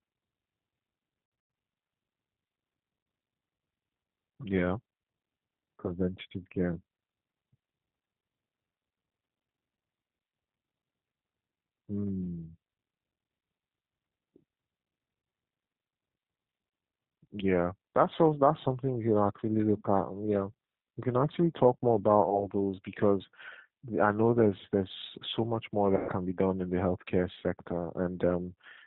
Yeah. Preventative care. Mm, yeah, that's so that's something we can actually look at. um, Yeah, we can actually talk more about those because th- I know there's there's so much more that can be done in the healthcare sector, and um,